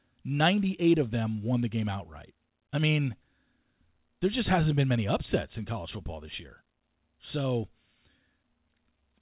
98 of them won the game outright. I mean, there just hasn't been many upsets in college football this year. So